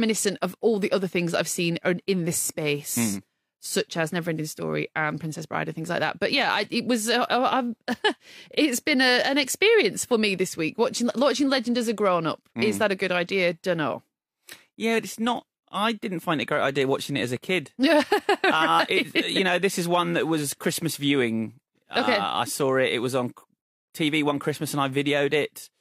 reminiscent of all the other things I've seen in this space. Mm. Such as Neverending Story and Princess Bride and things like that. But yeah, I, it was. Uh, uh it's been a, an experience for me this week watching watching Legend as a grown up. Is mm. that a good idea? Dunno. Yeah, it's not I didn't find it a great idea watching it as a kid. Yeah. uh, it, you know, this is one that was Christmas viewing. Uh, okay. Uh, I saw it. It was on TV one Christmas, and I videoed it.